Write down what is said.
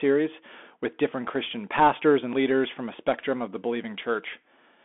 series with different Christian pastors and leaders from a spectrum of the believing church.